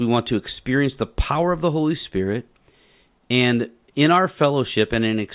We want to experience the power of the Holy Spirit. And in our fellowship and in